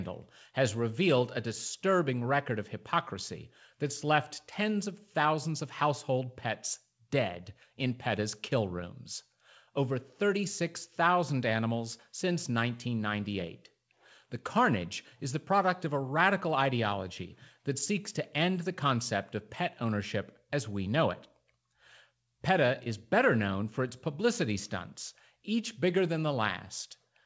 has revealed a disturbing record of hypocrisy that's left tens of thousands of household pets dead in PETA's kill rooms. Over 36,000 animals since 1998. The carnage is the product of a radical ideology that seeks to end the concept of pet ownership as we know it. PETA is better known for its publicity stunts, each bigger than the last,